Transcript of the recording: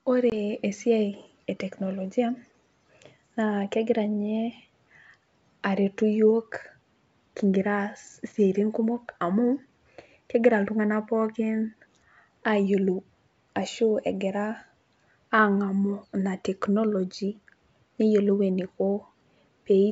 Ore esiai eteknolojia naa kegira ninye aretu yiok kingira aas isiatin kumok amu kegira iltunganak pookin ayiolou ashu egira angamu inateknology neyiolou eniko